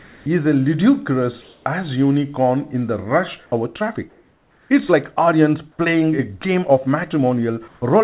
is a ludicrous as unicorn in the rush hour traffic. It's like Aryans playing a game of matrimonial roulette